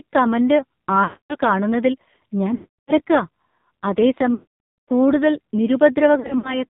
Comment കാണുന്നതിൽ ഞാൻ അമ്പരക്കാ. അതേസമയം കൂടുതൽ നിരുപദ്രവകരമായ